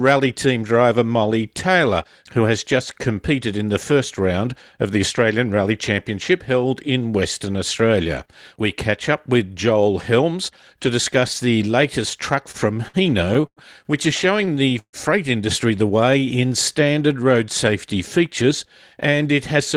Rally Team driver Molly Taylor, who has just competed in the first round of the Australian Rally Championship held in Western Australia. We catch up with Joel Helmes to discuss the latest truck from Hino, which is showing the freight industry the way in standard road safety features, and it has